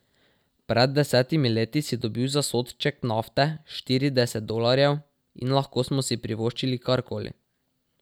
Pred desetimi leti si dobil za sodček nafte štirideset dolarjev, in lahko smo si privoščili karkoli.